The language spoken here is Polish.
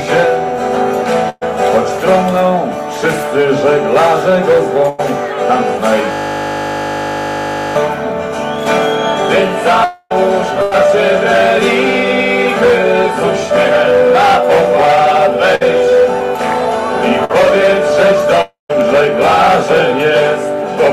się. Choć trumną wszyscy żeglarze go zwą, tam znajdziesz dom. Saúde.